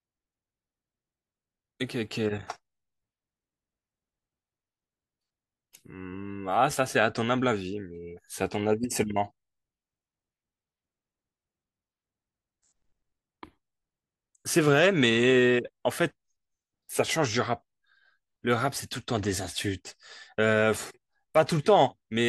Ok, ok. Hmm, ah, ça, c'est à ton humble avis, mais c'est à ton avis seulement. C'est vrai, mais en fait, ça change du rap. Le rap, c'est tout le temps des insultes. Euh, pff, pas tout le temps,